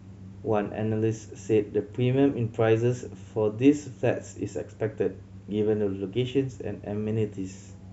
one analyst said the premium in prices for these flats is expected given the locations and amenities